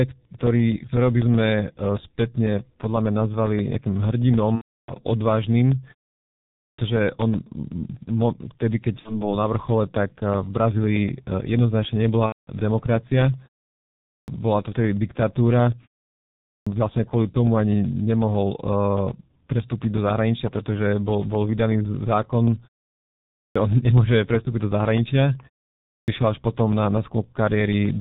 ktorý, ktorého by sme e, spätne podľa mňa nazvali nejakým hrdinom odvážnym, e, pretože on, vtedy, keď bol na vrchole, tak v Brazílii jednoznačne nebola demokracia, bola to vtedy diktatúra vlastne kvôli tomu ani nemohol prestúpiť do zahraničia, pretože bol, bol vydaný zákon, že on nemôže prestúpiť do zahraničia. odišiel až potom na, na sklonku kariéry